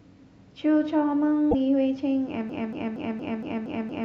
Chew Chor Meng Li Hui Cheng and